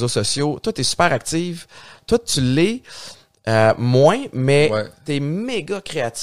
sociaux. Toi, tu es super active. Toi, tu l'es. Euh, moins, mais tu es méga créatif